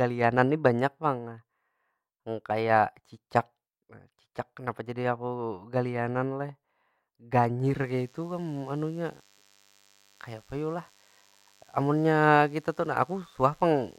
galiaanan ni banyak pang nah. Nang kaya cicak. Cicak kenapa jadi aku galianan lah, ganyir kaytu kam. Kaya apa yo lah? Amunnya kita tu nah, aku suah pang